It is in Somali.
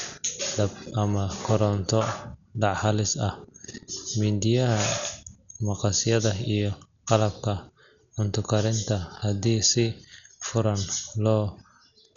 dab ama koronto dhac halis ah. Mindiyaha, maqasyada, iyo qalabka cunto karinta haddii si furan loo